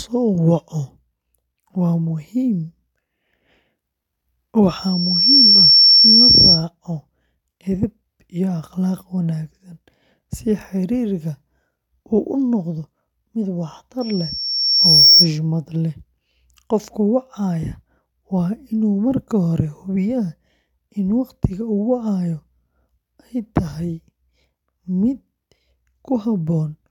soo waco, waxaa muhiim ah in la raaco edeb iyo akhlaaq wanaagsan si xiriirka uu u noqdo mid waxtar leh oo xushmad leh; qofka wacaya waa inuu marka hore hubiyaa in waqtiga uu wacayo yahay mid ku habboon